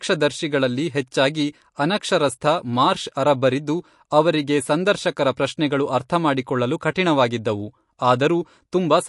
ಪ್ರತ್ಯಕ್ಷದರ್ಶಿಗಳಲ್ಲಿ ಹೆಚ್ಚಾಗಿ ಅನಕ್ಷರಸ್ಥ ಮಾರ್ಷ್ ಅರಬ್ಬರಿದ್ದು, ಅವರಿಗೆ ಸಂದರ್ಶಕರ ಪ್ರಶ್ನೆಗಳು ಅರ್ಥಮಾಡಿಕೊಳ್ಳಲು ಕಠಿಣವಾಗಿದ್ದವು ಆದರೂ ತುಂಬ